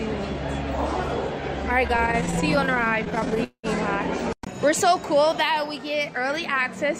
Duty. Alright guys, see you on the ride, probably not. We're so cool that we get early access